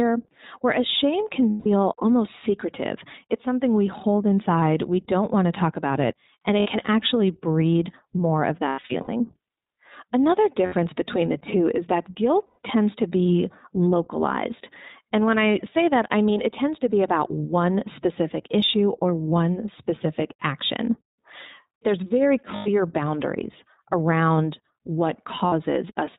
Whereas shame can feel almost secretive. It's something we hold inside, we don't want to talk about it, and it can actually breed more of that feeling. Another difference between the two is that guilt tends to be localized. And when I say that, I mean it tends to be about one specific issue or one specific action. There's very clear boundaries around what causes us